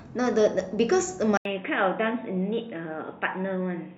no the because my kind of dance need a partner [one]